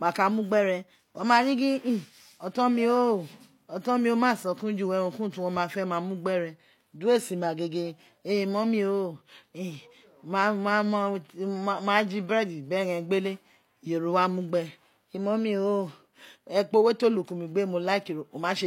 ti a ku mu gbe re o ma ri gin oton mi we o, otanmi maa sokun urun ki urun ti wo ma fe mo wa mu gbe re di we si ma gege eh imummy o ma den ibeadi biri eghen egbele iyo ro wa uu gbe imummy o, ekpe we ti olukun ini gbe mo like iro, o ma tse